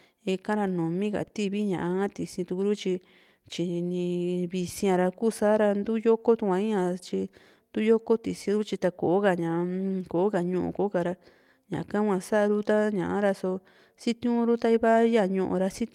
ikara numi ka tivi ña´a tisitu ru tyi tyi´ni visi´n ra kusara ntuu yo´ko tua in´a ña tyi ntuu yoko tisi ru tyi ta kò´o ka ñaa-m ko´ka ñu´u ko´ka ra ñaka hua sa´ru ta ña´a ra sositiu´n ra ta yaa ñu´u ra